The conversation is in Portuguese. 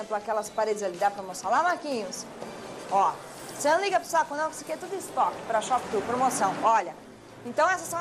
aquelas paredes ali, dá para mostrar lá, Marquinhos? Ó, você não liga pro saco não, que isso aqui é tudo estoque para Shop promoção. Olha, então essas são